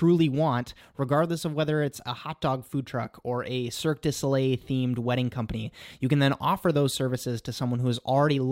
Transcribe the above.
truly want, regardless of whether it's a hot dog food truck or a Cirque du Soleil themed wedding company, you can then offer those services to someone who is already